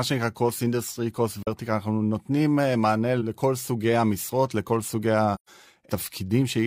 שנקרא קוס אינדסטרי קוס ורטיקה אנחנו נותנים אה, מענה לכל סוגי המשרות לכל סוגי התפקידים